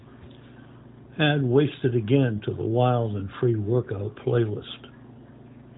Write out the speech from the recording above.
Add wastedagain to the wild & free workout playlist